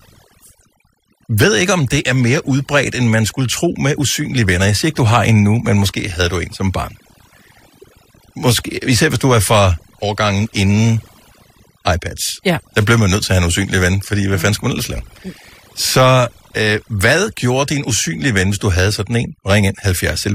ved ikke, om det er mere udbredt, end man skulle tro med usynlige venner. Jeg siger ikke, du har en nu, men måske havde du en som barn. Måske, især hvis du er fra årgangen inden iPads. Ja. Der blev man nødt til at have en usynlig ven, fordi hvad fanden skulle man ellers lave? Mm. Så Øh, hvad gjorde din usynlige ven, hvis du havde sådan en? Ring ind 70 11